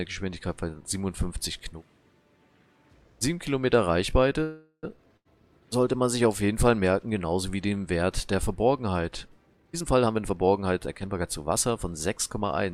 Geschwindigkeit von 57 Knoten. 7 Kilometer Reichweite sollte man sich auf jeden Fall merken, genauso wie den Wert der Verborgenheit. In diesem Fall haben wir eine Verborgenheit Erkennbarkeit zu Wasser von 6,1.